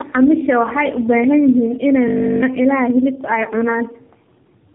Macaamiisha waxay u baahan yihiin inay maqlaan ilaha hilibka ay cunaan.